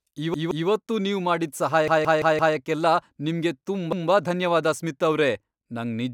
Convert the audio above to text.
ಇವತ್ತು ನೀವ್ ಮಾಡಿದ್ದ್ ಸಹಾಯಕ್ಕೆಲ್ಲ ನಿಮ್ಗೆ ತುಂಬಾ ಧನ್ಯವಾದ ಸ್ಮಿತ್ ಅವ್ರೇ. ನಂಗ್